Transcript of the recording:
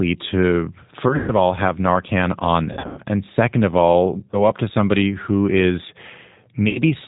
to first of all have Narcan on them, and second of all go up to somebody who is maybe